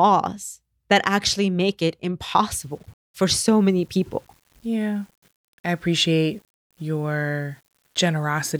laws that actually make it impossible for so many people. Yeah. I appreciate your generosity